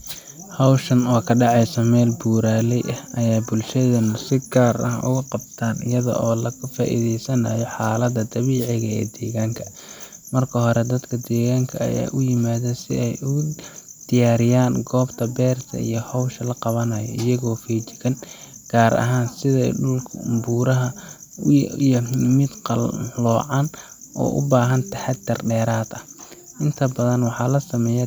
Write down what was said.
Hawshan oo ka dhacaysa meel buuraley ah ayaa bulshadeenu si gaar ah ugu qabataa iyada oo laga faa’iideysanayo xaaladda dabiiciga ah ee deegaanka. Marka hore, dadka deegaanka ayaa isu yimaada si ay u diyaariyaan goobta beerta ama hawsha la qabanayo, iyagoo feejignaan gaar ah u leh sida dhulka buuraha u yahay mid qalloocan oo u baahan taxaddar dheeraad ah. Inta badan, waxaa la sameeyaa